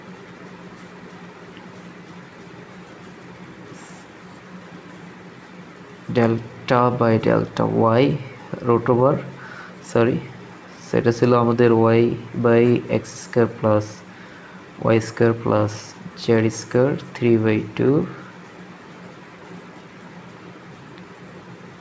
delta by delta y root over sorry সেটা ছিল আমাদের y by x square plus y square plus z square 3 by 2